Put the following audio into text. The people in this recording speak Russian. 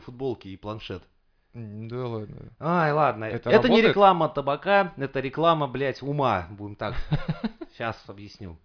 футболки и планшет? Да ладно. Ай, ладно. Это, это не реклама табака, это реклама, блядь, ума, будем так. Сейчас объясню.